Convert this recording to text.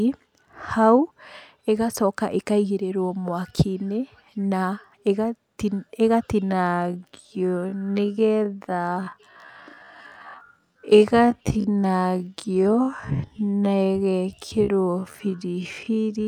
hau ĩgacoka ĩkaigĩrĩrwo mwakiinĩ, na ĩgatinagio nĩgetha, ĩgatinagio na ĩgekĩrwo biribiri,